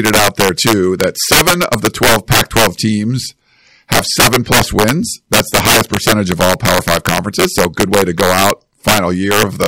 out there too. That seven of the twelve Pac-12 teams have seven plus wins. That's the highest percentage of all Power Five conferences. So good way to go out final year of the